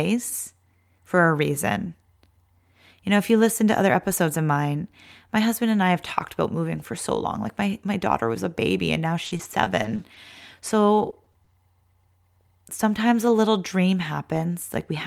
place for a reason. You know, if you listen to other episodes of mine, my husband and I have talked about moving for so long. Like my my daughter was a baby and now she's 7. So sometimes a little dream happens. Like we